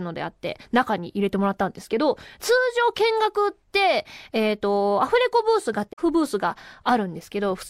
うのであって、中に入れてもらったんですけど、通常見学って、えっ、ー、と、アフレコブースがあっフブースがあるんですけど、ス